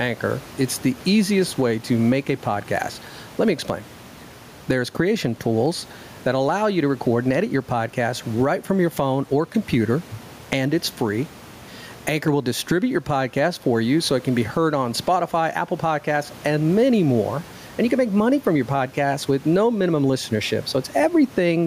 Anchor, it's the easiest way to make a podcast. Let me explain. There's creation tools that allow you to record and edit your podcast right from your phone or computer, and it's free. Anchor will distribute your podcast for you so it can be heard on Spotify, Apple Podcasts, and many more. And you can make money from your podcast with no minimum listenership. So it's everything